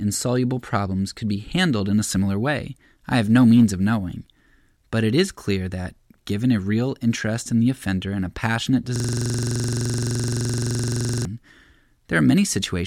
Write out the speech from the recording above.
insoluble problems could be handled in a similar way? I have no means of knowing. But it is clear that, Given a real interest in the offender and a passionate desire one, there are many situations